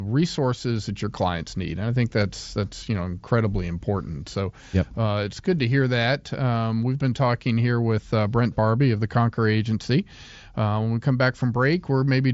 resources that your clients need, and I think that's that's you know incredibly important. So yep. uh, it's good to hear that. Um, we've been talking here with uh, Brent Barbee of the Conquer Agency. Uh, when we come back from break, we'll maybe